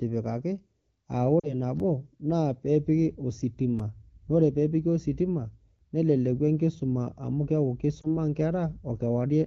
natipikaki aa ore nabo nepiki ositima ore pepiki ositima neleleku enkisuma amu keaku kisuma nkera okewarie